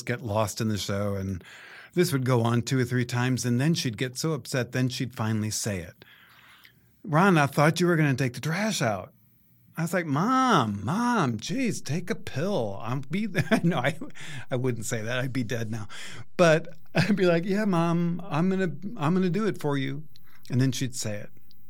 get lost in the show. And this would go on two or three times. And then she'd get so upset, then she'd finally say it. Ron, I thought you were going to take the trash out. I was like, Mom, Mom, geez, take a pill. I'll be there. No, I, I wouldn't say that. I'd be dead now. But I'd be like, Yeah, Mom, I'm gonna, I'm gonna do it for you. And then she'd say it.